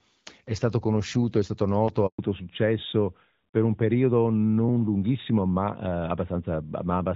è stato conosciuto, è stato noto, ha avuto successo per un periodo non lunghissimo ma, eh, abbastanza, ma